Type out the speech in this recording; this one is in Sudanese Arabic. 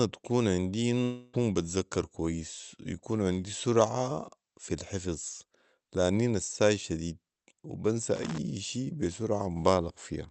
تكون عندي اني اكون بتزكر كويس ويكون عندي سرعه في الحفظ ، لاني نساي شديد وبنسي اي شي بسرعه مبالغ فيها